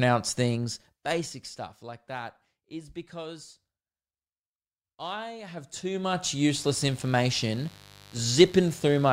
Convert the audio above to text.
pronounce things, basic stuff like that is because I have too much useless information zipping through my